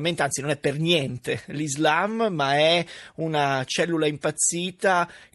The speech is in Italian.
anzi non è per niente l'Islam, ma è una cellula impazzita